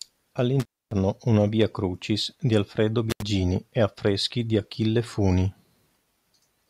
All'interno una "Via Crucis" di Alfredo Biagini e affreschi di Achille Funi.